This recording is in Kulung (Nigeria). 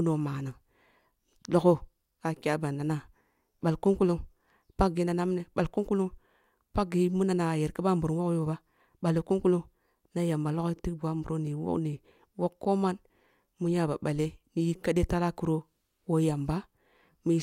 kullung manang logoh ka kya ba mina balk un kullung paka nana mini balk un kullung pakgi mu nana ayar ku bamburum wogh yoba, balli kun lulling nay amba logh tigh bugu a muro ni wogh ko man mun nya ba bale niyi yadaii talakiro who yamba mu